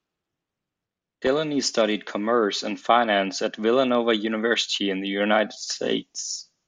Delany studied commerce and finance at Villanova University in the United States.